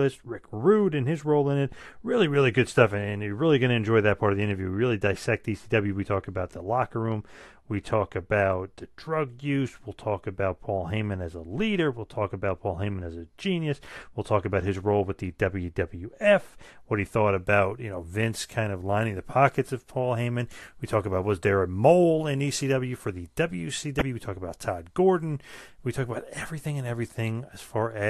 Rick Rude and his role in it. Really, really good stuff. And you're really going to enjoy that part of the interview. We really dissect ECW. We talk about the locker room. We talk about the drug use. We'll talk about Paul Heyman as a leader. We'll talk about Paul Heyman as a genius. We'll talk about his role with the WWF, what he thought about, you know, Vince kind of lining the pockets of Paul Heyman. We talk about was there a mole in ECW for the WCW? We talk about Todd Gordon. We talk about everything and everything as far